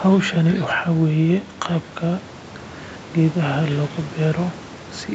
Howshan waxaa waye qaabka geedaha loo beero si